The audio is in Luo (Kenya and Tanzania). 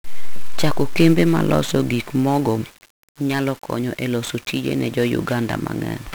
Chako kembe ma loso gikmogo nyalo konyo e loso tije ne Jo-Uganda mang'eny.